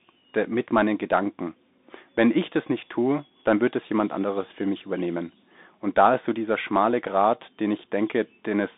de, mit meinen Gedanken. Wenn ich das nicht tue, dann wird es jemand anderes für mich übernehmen. Und da ist so dieser schmale Grat, den ich denke, den es